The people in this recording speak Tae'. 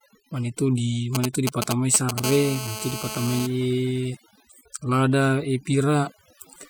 mane tu mane tu dipatamai sarre, mane tu dipatamai lada e pira.